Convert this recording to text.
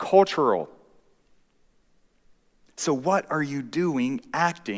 So, what are you doing acting